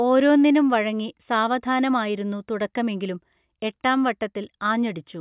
ഓരോന്നിനും വഴങ്ങി സാവധാനമായിരുന്നു തുടക്കമെങ്കിലും എട്ടാം വട്ടത്തിൽ ആഞ്ഞടിച്ചു